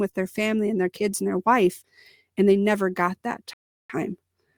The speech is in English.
with their family and their kids and their wife. And they never got that time.